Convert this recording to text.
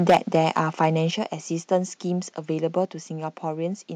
that there are financial assistance schemes available to Singaporeans